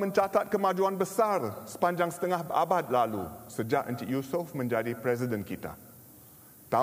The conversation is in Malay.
mencatat kemajuan besar sepanjang setengah abad lalu sejak Encik Yusof menjadi presiden kita.